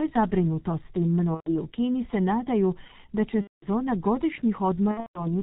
zabrinutosti, mnogi u Kini se nadaju da će sezona godišnjih odmora donijeti